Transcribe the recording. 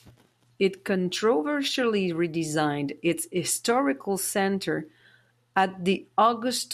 It controversially redesigned its historical centre at the